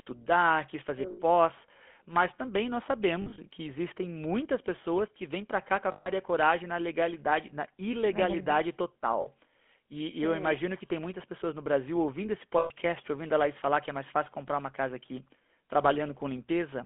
estudar, quis fazer pós, mas também nós sabemos que existem muitas pessoas que vêm para cá com a cara e a coragem na legalidade, na ilegalidade total. E, e eu é. imagino que tem muitas pessoas no Brasil ouvindo esse podcast, ouvindo a Laís falar que é mais fácil comprar uma casa aqui trabalhando com limpeza